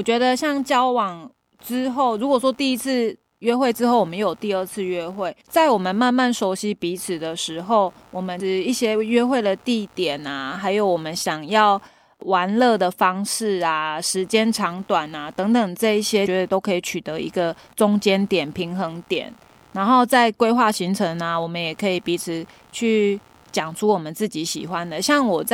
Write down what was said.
觉得像交往之后，如果说第一次约会之后，我们又有第二次约会，在我们慢慢熟悉彼此的时候，我们的一些约会的地点啊，还有我们想要玩乐的方式啊，时间长短啊等等，这一些觉得都可以取得一个中间点平衡点，然后在规划行程啊，我们也可以彼此去讲出我们自己喜欢的。像我